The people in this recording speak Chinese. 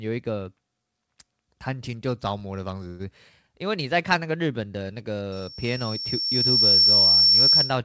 有一个弹琴就着魔的方式。因为你在看那个日本的那个 Piano YouTube 的时候啊，你会看到